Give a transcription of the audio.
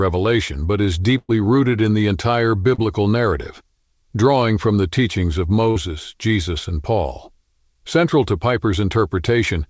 revelation, but is deeply rooted in the entire biblical narrative, drawing from the teachings of Moses, Jesus, and Paul. Central to Piper's interpretation